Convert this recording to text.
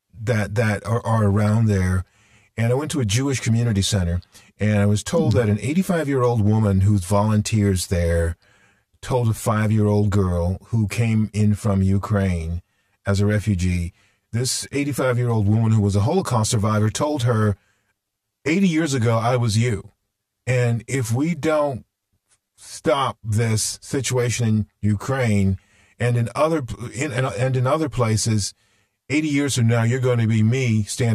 that that are, are around there. And I went to a Jewish community center, and I was told mm. that an 85 year old woman who's volunteers there told a five year old girl who came in from Ukraine as a refugee. This 85 year old woman who was a Holocaust survivor told her, 80 years ago, I was you. And if we don't stop this situation in Ukraine, and in other in, and in other places, 80 years from now, you're going to be me standing